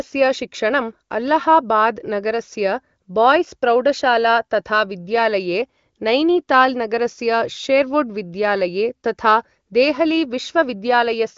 वर्यस्य शिक्षणं अल्लाहाबाद् नगरस्य बाय्स् प्रौढशाला तथा विद्यालये, नैनिताल् नगरस्य शेर्वुड् विद्यालये, तथा देहली विश्वविद्यालयस्य